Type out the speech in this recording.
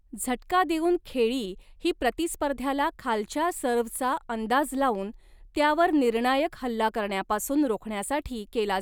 झटका देऊन खेळी ही प्रतिस्पर्ध्याला खालच्या सर्व्हचा अंदाज लावून त्यावर निर्णायक हल्ला करण्यापासून रोखण्यासाठी केला